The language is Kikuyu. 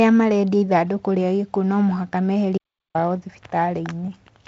marendia ithandũkũ rĩa gĩkuũ no mũhaka meherie wao thibitarĩ-inĩ